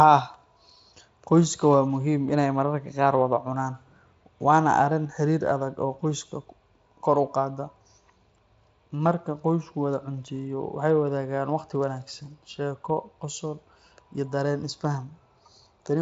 Haa, qoyska waa muhiim in aay mararka qaar wada cunaan, waana arin xariir adag oo qoyska kor uqaada, marka qosku wada cunteeyo waxeey wadaagan waqti wanagsan, sheeko, qosol iyo dareen is fahan, tani